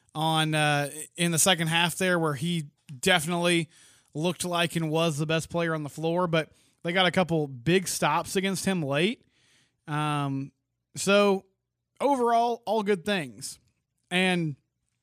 on uh, in the second half there where he definitely – looked like and was the best player on the floor, but they got a couple big stops against him late. Um, so overall, all good things. And